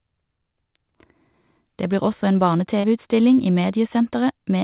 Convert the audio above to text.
Det blir også en Barne-TV-utstilling i Mediesenteret med